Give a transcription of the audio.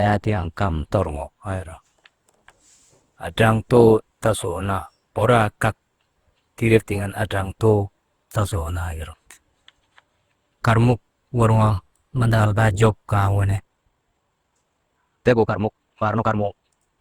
ndayaa tiŋ an kam torŋo aa irnu, adraŋtuu tasuu naa, wuraa kak tire tiŋ an adraŋtuu tasuu naa irnu ti, kamuk worŋoonu manakal kaa jok kaa wene, tegu karmuk mbaar nu karmuu,